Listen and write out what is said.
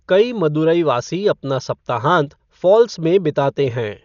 कई मदुरैवासी अपना सप्ताहाँत फ़ॉल्स में बिताते हैं।